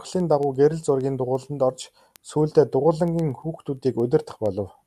сонирхлын дагуу гэрэл зургийн дугуйланд орж сүүлдээ дугуйлангийн хүүхдүүдийг удирдах болов.